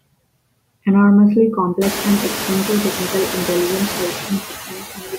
Enormously complex and expensive technical intelligence collection systems can be